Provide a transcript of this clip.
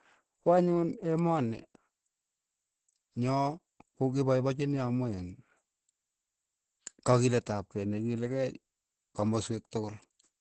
ko anyun emoni nyoo kokipaipachini amu iin kakilet ap kei ne ikilekei komaswek tukul.